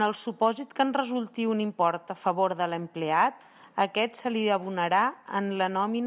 el supòsit que en resulti un import a favor de l'empleat, aquest se li abonarà en la nòmina